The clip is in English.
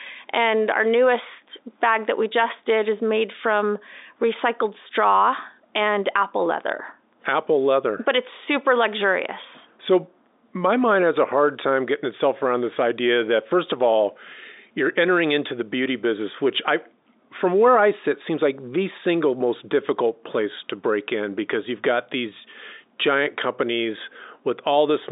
and our newest bag that we just did is made from recycled straw and apple leather. Apple leather, but it's super luxurious. So my mind has a hard time getting itself around this idea that first of all, you're entering into the beauty business, which I from where I sit seems like the single most difficult place to break in because you've got these giant companies with all this